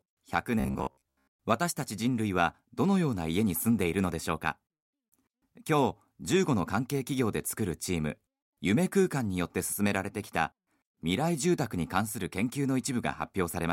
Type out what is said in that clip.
100年後、私たち人類はどのような家に住んでいるのでしょうか今日、15の関係企業で作るチーム、夢空間によって進められてきた未来住宅に関する研究の一部が発表されま